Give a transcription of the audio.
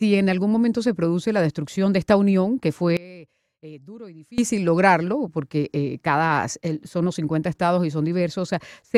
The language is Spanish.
si en algún momento se produce la destrucción de esta unión, que fue eh, duro y difícil lograrlo, porque eh, cada, son los 50 estados y son diversos, o sea, se